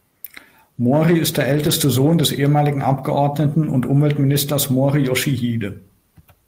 Mori ist der älteste Sohn des ehemaligen Abgeordneten und Umweltministers Mori Yoshihide.